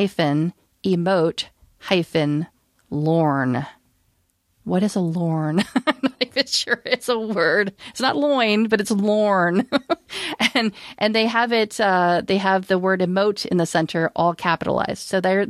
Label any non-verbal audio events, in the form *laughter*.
hyphen emote hyphen lorn what is a lorn? *laughs* I'm not even sure it's a word. It's not loin, but it's lorn. *laughs* and and they have it. Uh, they have the word emote in the center, all capitalized. So there,